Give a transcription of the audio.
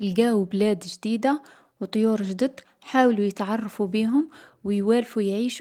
لقاو بلاد جديدة و طيور جدد. حاولو يتعرفو بيهم و يوالفو يعيشو